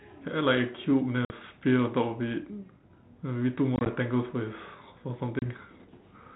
can add like a cube then spear on top of it then maybe two more rectangles with s~ something